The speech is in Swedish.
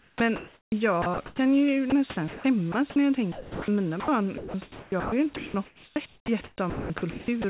Men jag kan ju nästan skämmas när jag tänker mina barn, jag har ju inte på något sätt gett dem en kultur